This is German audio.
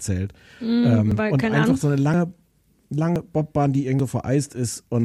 erzählt. Mm, ähm, weil, und einfach Angst. so eine lange, lange Bobbahn, die irgendwie so vereist ist